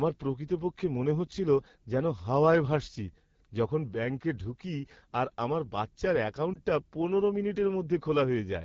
আমার প্রকৃতপক্ষে মনে হচ্ছিল যেন হাওয়ায় ভাসছি যখন ব্যাঙ্কে ঢুকি আর আমার বাচ্চার অ্যাকাউন্টটা পনেরো মিনিটের মধ্যে খোলা হয়ে যায়!